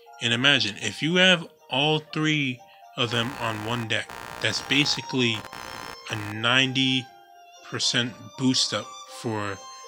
And imagine if you have all three of them on one deck, that's basically a 90% boost up for